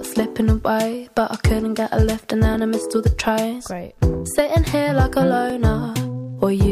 slipping away, but I couldn't get a lift and then I missed all the trains. Great. Sitting here like a loner, or you